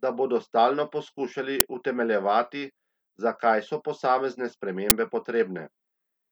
da bodo stalno poskušali utemeljevati, zakaj so posamezne spremembe potrebne.